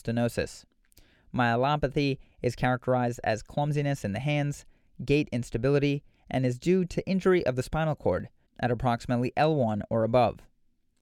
stenosis. Myelopathy is characterized as clumsiness in the hands, gait instability, and is due to injury of the spinal cord at approximately L1 or above.